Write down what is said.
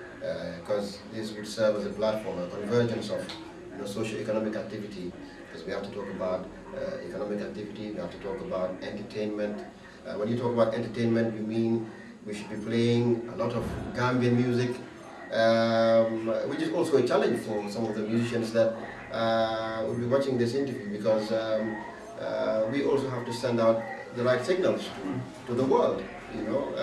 because uh, this would serve as a platform, a convergence of you know, socio-economic activity because we have to talk about uh, economic activity, we have to talk about entertainment. when you talk about entertainment, you mean we should be playing a lot of Gambian music, um, which is also a challenge for some of the musicians that uh, will be watching this interview because um, uh, we also have to send out the right signals to, the world. You know,